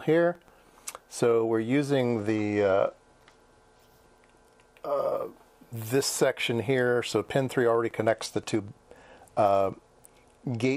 here. So we're using the uh, this section here, so pin 3 already connects the two uh, gates